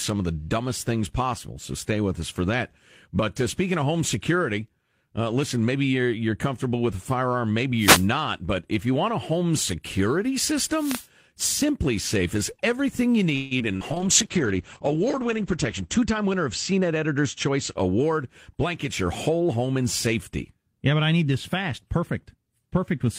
some of the dumbest things possible. So stay with us for that. But uh, speaking of home security, uh, listen, maybe you're you're comfortable with a firearm, maybe you're not, but if you want a home security system, SimpliSafe is everything you need in home security. Award-winning protection, two-time winner of CNET Editor's Choice Award, blankets your whole home in safety. Yeah, but I need this fast. Perfect. Perfect with